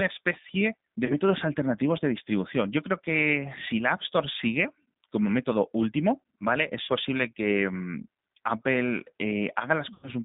especie de métodos alternativos de distribución. Yo creo que si la App Store sigue como método último, ¿vale? Es posible que mm, Apple eh, haga las cosas un